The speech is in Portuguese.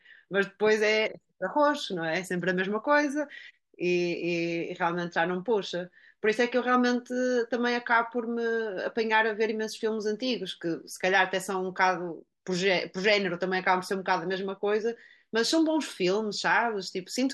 Mas depois é sempre arroz, não é? É sempre a mesma coisa e, e- e realmente já não puxa. Por isso é que eu realmente também acabo por me apanhar a ver imensos filmes antigos, que se calhar até são um bocado, por, gé- por género, também acabam por ser um bocado a mesma coisa, mas são bons filmes, sabes? Tipo, sinto